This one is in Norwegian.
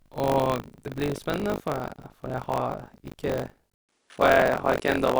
Og det blir spennende, for jeg for jeg har ikke for jeg har ikke enda